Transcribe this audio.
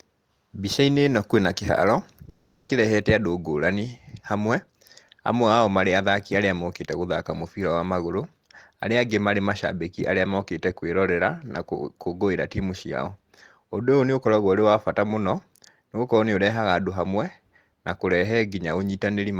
Mbica-inĩ ĩno kwĩna kĩharo, kĩrehete andũ ngũrani hamwe, amwe ao marĩ athaki arĩa mokĩte gũthaka mũbira wa magũrũ, arĩa angĩ marĩ macabĩki arĩa mokĩte kwĩrorera na gũkũngũĩra timu ciao. Ũndũ ũyũ nĩ ũkoragwo ũrĩ wa bata mũno, nĩ gũkorwo nĩ ũrehaga andũ hamwe na kũrehe nginya ũnyitanĩri